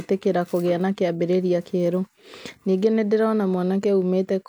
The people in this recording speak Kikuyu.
gwĩtĩkĩra kũgĩa na kĩambĩrĩria kĩerũ. Ningĩ nĩ ndĩrona mwanake